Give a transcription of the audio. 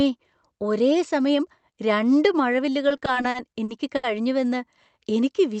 ഒരേസമയം രണ്ട് മഴവില്ലുകൾ കാണാൻ എനിക്ക് കഴിഞ്ഞുവെന്ന് എനിക്ക്